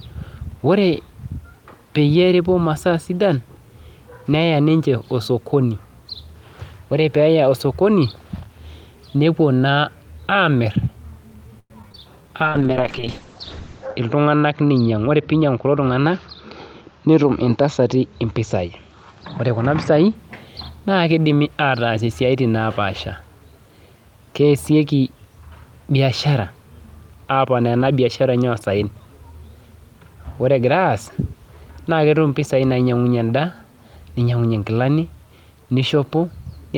ore peyie eripu masaa sidan, neya ninche osokoni, ore peeya osokoni, nepuo naa aamir, aamiraki iltunganak neinyang'u kulo tunganak, netum ntasati impisai, ore kuna mpisai, naa keidimi ataasie siatin napaasha, keasieki mbiashara, aaponu ana mbiashara enye osaen, ore egira aas, naa ketum impisai nainyengunye indaa, neinyengunye ingilani, neishopo,